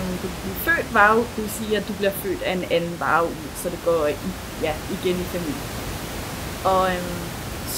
du kan blive født varulv, det vil sige, at du bliver født af en anden varulv, så det går i, ja, igen i familien. Og øhm, så